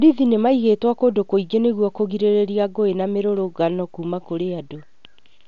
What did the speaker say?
Borithi nĩ maigĩtwo kũndũ kũingĩ nĩguo kũgirĩrĩria ngũĩ na mĩrũrũngano kuma kũrĩ andũ